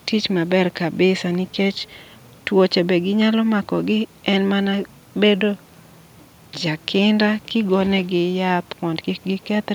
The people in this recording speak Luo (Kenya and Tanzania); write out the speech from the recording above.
tich maber kabisa nikech tuoche be gi nyalo mako gi, en mana bedo ja kinda kigone gi yath mond kik gikethre.